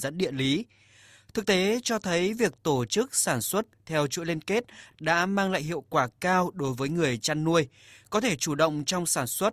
dẫn địa lý. Thực tế cho thấy việc tổ chức sản xuất theo chuỗi liên kết đã mang lại hiệu quả cao đối với người chăn nuôi, có thể chủ động trong sản xuất